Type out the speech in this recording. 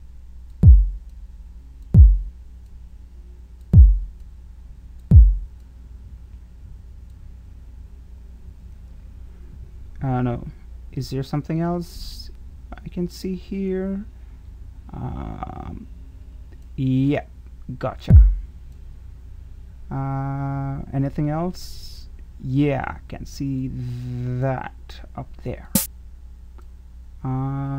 is there something else I can see here? Um, yeah, gotcha. Uh, anything else? Yeah, I can see that up there. Um,